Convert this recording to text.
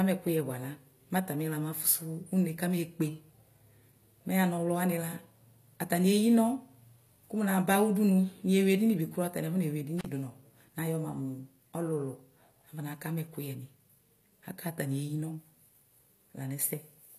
ɛkʋyɛ bʋala mɛ atamiɣla mafʋsʋ ʋne kame kpe mɛ anʋ ɔwlɔ wania atani eyinɔ kʋmʋ naba ʋdʋnʋ kʋ niyewi edini kraa atani akɔnewi edini dʋ nɔ nayɔma mʋ ɔlʋlʋ nafɔna kama ɛkʋyɛ aka atani eyinɔ lanʋ ɛsɛ.